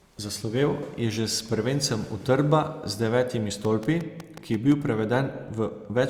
Zaslovel je že s prvencem Utrdba z devetimi stolpi, ki je bil preveden v več